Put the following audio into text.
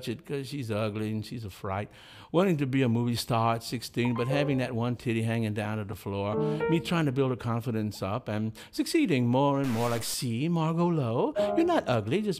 it because she's ugly and she's a fright. Wanting to be a movie star at 16, but having that one titty hanging down to the floor, me trying to build her confidence up and succeeding more and more like, see, Margot Lowe, you're not ugly just